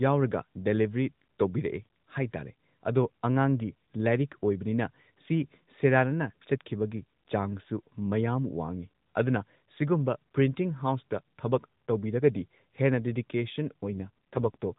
ꯌꯥꯎꯔꯒ ꯗꯦꯂꯤꯚꯔꯤ ꯇꯧꯕꯤꯔꯛꯑꯦ ꯍꯥꯏꯇꯥꯔꯦ ꯑꯗꯣ ꯑꯉꯥꯡꯒꯤ ꯂꯥꯏꯔꯤꯛ ꯑꯣꯏꯕꯅꯤꯅ ꯁꯤ ꯁꯦꯔꯥꯟꯅꯅ ꯆꯠꯈꯤꯕꯒꯤ ꯆꯥꯡꯁꯨ ꯃꯌꯥꯝ ꯋꯥꯡꯢ ꯑꯗꯨꯅ ꯁꯤꯒꯨꯝꯕ ꯄ꯭ꯔꯤꯟꯇꯤꯡ ꯍꯥꯎꯁꯇ ꯊꯕꯛ ꯇꯧꯕꯤꯔꯒꯗꯤ ꯍꯦꯟꯅ ꯗꯦꯗꯤꯀꯦꯁꯟ ꯑꯣꯏꯅ ꯊꯕꯛꯇꯣ